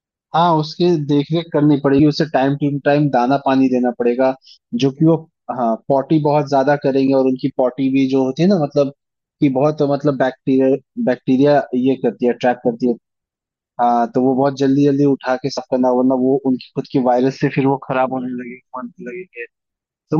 हाँ उसके देख रेख करनी पड़ेगी उसे टाइम टू टाइम दाना पानी देना पड़ेगा जो कि वो हाँ पॉटी बहुत ज्यादा करेंगे और उनकी पॉटी भी जो होती है ना मतलब कि बहुत मतलब बैक्टीरिया बैक्टीरिया ये करती है अट्रैक्ट करती है हाँ तो वो बहुत जल्दी जल्दी उठा के साफ करना वरना वो उनकी खुद की वायरस से फिर वो खराब होने लगेगी होने लगेंगे